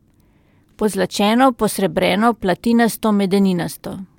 Pozlačeno, posrebreno, platinasto, medeninasto.